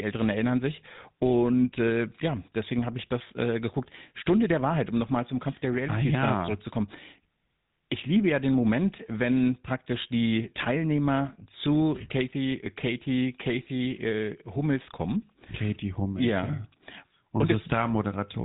Älteren erinnern sich. Und äh, ja, deswegen habe ich das äh, geguckt. Stunde der Wahrheit, um nochmal zum Kampf der Reality ah, Stars ja. zurückzukommen. Ich liebe ja den Moment, wenn praktisch die Teilnehmer zu Kathy, Katie, Kathy äh, Hummels kommen. Katie Hummels, ja. ja. Unsere Star-Moderatorin.